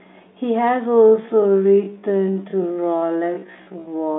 he has also returned to Rolex